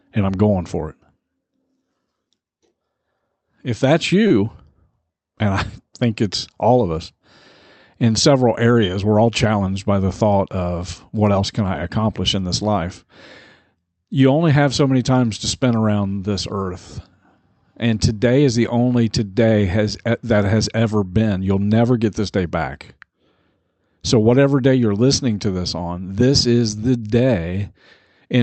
and I'm going for it. If that's you, and I think it's all of us, in several areas, we're all challenged by the thought of what else can I accomplish in this life? You only have so many times to spend around this earth. And today is the only today has that has ever been. You'll never get this day back. So, whatever day you're listening to this on, this is the day in